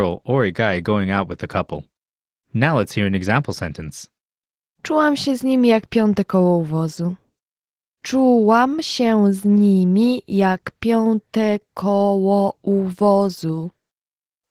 girl or a guy going out with a couple. Now let's hear an example sentence. Czułam się z nimi jak piąte koło uwozu. Czułam się z nimi jak piąte koło u wozu.